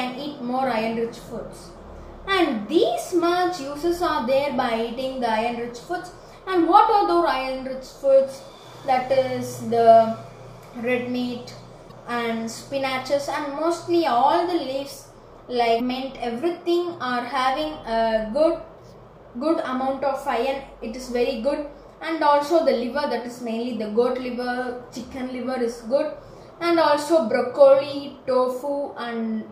can eat more iron rich foods and these much uses are there by eating the iron rich foods and what are those iron rich foods that is the red meat and spinaches and mostly all the leaves like mint everything are having a good good amount of iron it is very good and also the liver that is mainly the goat liver chicken liver is good and also broccoli tofu and